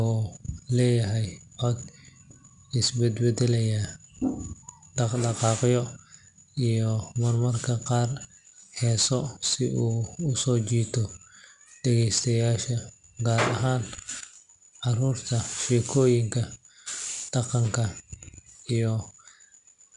leeyahay cod isbedbedelaya, dhaq-dhaqaaqyo iyo marmarka qaar heeso si uu u soo jiito dhageystayaasha, gaar ahaan carruurta. Sheekooyinka